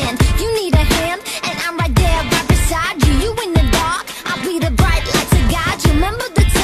You need a hand, and I'm right there, right beside you. You in the dark, I'll be the bright light to guide you. Remember the